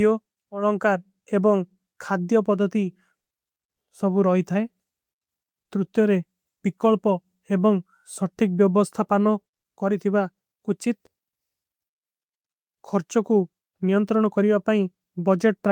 ପଲଂକାର ଏବଂଗ। ଖାଦ୍ଯୋ ପଦତୀ ସବୁ ରହୀ ଥାଈ ତୁତ୍ତେରେ ପିକଲପ। ଏବଂଗ। ସର୍ଥିକ ଵିଵବସ୍ଥା ପାନୋ କରୀ ଥୀଵା। କୁ ଚିତ ଖର୍ଚ କୁ ମିଯଂଟ୍ରଣ କରୀଵା ପାଈ ବଜେଟ